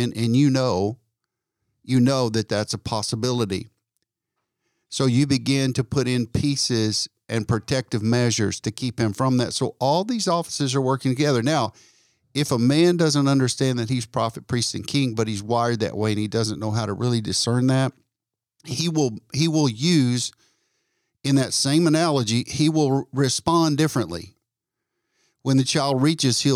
in and you know you know that that's a possibility so you begin to put in pieces and protective measures to keep him from that. So all these offices are working together. Now, if a man doesn't understand that he's prophet, priest, and king, but he's wired that way and he doesn't know how to really discern that, he will he will use in that same analogy, he will respond differently. When the child reaches, he'll